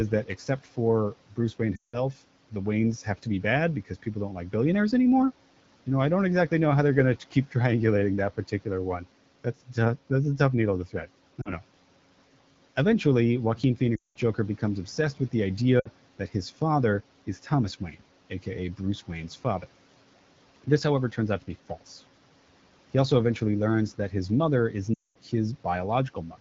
is that except for Bruce Wayne himself, the Waynes have to be bad because people don't like billionaires anymore. You know, I don't exactly know how they're going to keep triangulating that particular one. That's t- that's a tough needle to thread. I know. Eventually, Joaquin Phoenix's Joker becomes obsessed with the idea that his father is Thomas Wayne, aka Bruce Wayne's father. This, however, turns out to be false. He also eventually learns that his mother is his biological mother.